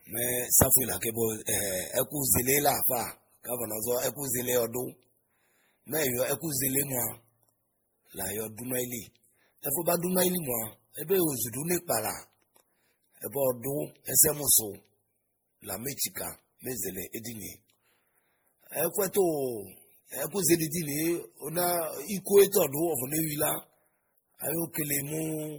nɛɛ safue la kɛbɔ ɛkuʒelee lafa kafɔnɔʒɔ ɛkuʒele ɔdu, mɛyɔ ɛkuʒele mua la yɔdu nayili, ɛfɔbadu nayili nua ebeoʒudu nikpa la, ebɔɔdu ɛsɛmusu, lametsikɣ meʒele edinie.ɛfuɛtuu ɛkuʒilidinie ɔnaɔ ikoetɔdu ofoneyni la, ayokole muu